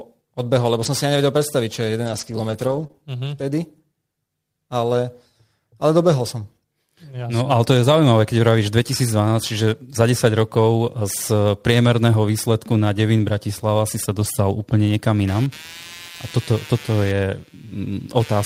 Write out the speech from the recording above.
odbehol, lebo som si ja nevedel predstaviť, čo je 11 kilometrov uh-huh. vtedy. Ale, ale dobehol som. Jasne. No ale to je zaujímavé, keď hovoríš 2012, čiže za 10 rokov z priemerného výsledku na Devín Bratislava si sa dostal úplne niekam inám. A toto, toto je mm, otázka